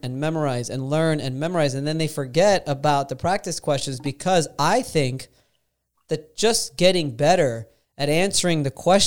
and memorize and learn and memorize and then they forget about the practice questions because i think that just getting better at answering the